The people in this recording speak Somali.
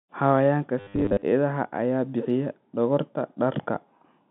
Xayawaanka sida idaha ayaa bixiya dhogorta dharka.